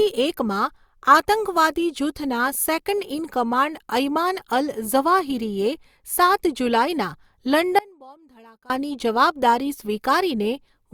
એકમાં, આતંકવાદી જૂથના second in command Ayman al ઝવાહિરીએ સાત જુલાઈના લંડન ધડાકાની જવાબદારી સ્વીકારીને